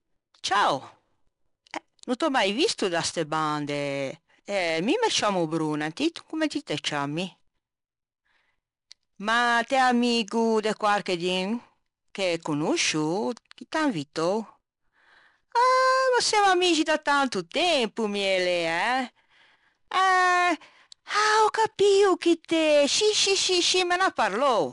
ciao no t'ò mai visto da ste bande eh e ti comme ti te ciammi? Ma t'ê amigo de quarchedun che conoscio? Chi t'à invitou? Ah ma semmo amixi da tanto tempo mi e lê eh? Ah ò capio chi t'ê o me n'à parlou